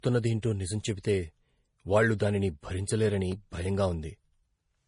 జరుగుతున్నదేంటో నిజం చెబితే, వాళ్ళు దానిని భరించలేరని భయంగా ఉంది.